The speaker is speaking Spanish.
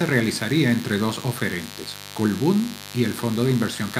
realizaría entre dos oferentes, Colbún y el fondo de inversión